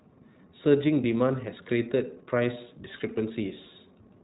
surging demand has created price discrepancies